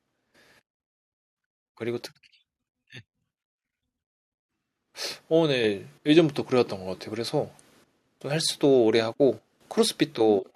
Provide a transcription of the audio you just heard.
그리고 특, 어, 네. 예전부터 그래왔던 것 같아요. 그래서 좀 헬스도 오래 하고 크로스핏도